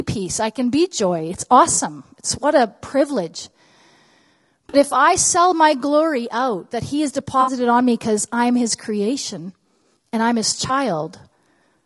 peace. I can be joy. It's awesome. It's what a privilege. But if I sell my glory out that He has deposited on me because I'm His creation and I'm His child,